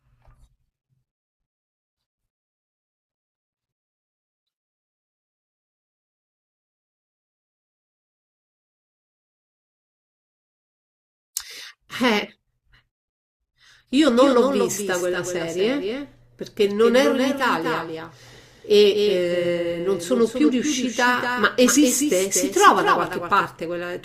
eh, io non l'ho vista quella serie perché non ero in Italia e eh, non sono più riuscita... Ma esiste? Si trova da qualche parte quella